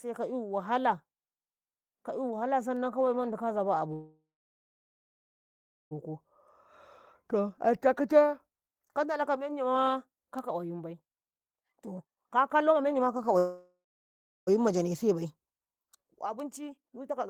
sai ka 'yu wahala ka 'yu wahala. ka wai memma zaba a boko a ancekice kan ndalaka menyima ka nanka kwayinbai toh ka maita menyima ka nankau kwayin ma janebai abinci waɗe 'yuta kau